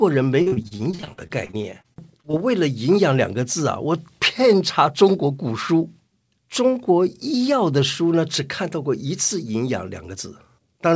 国人没有营养的概念。我为了“营养”两个字啊，我遍查中国古书，中国医药的书呢，只看到过一次“营养”两个字。当